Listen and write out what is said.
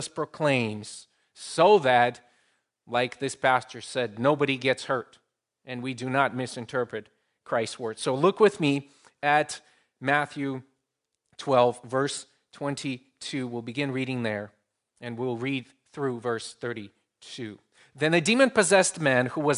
proclaims so that, like this pastor said, nobody gets hurt and we do not misinterpret Christ's words. So look with me at Matthew 12, verse 22. We'll begin reading there and we'll read through verse 32. Then a demon possessed man who was